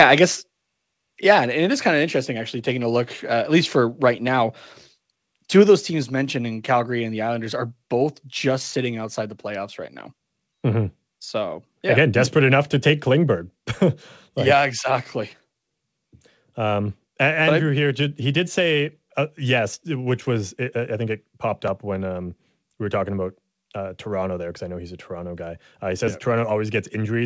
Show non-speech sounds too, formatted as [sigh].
I guess yeah, and it is kind of interesting actually taking a look, uh, at least for right now. Two of those teams mentioned in Calgary and the Islanders are both just sitting outside the playoffs right now. Mm-hmm. So yeah. again, desperate enough to take Klingberg. [laughs] like, yeah, exactly. Um, Andrew I, here, he did say uh, yes, which was I think it popped up when um, we were talking about uh, Toronto there because I know he's a Toronto guy. Uh, he says yeah. Toronto always gets injuries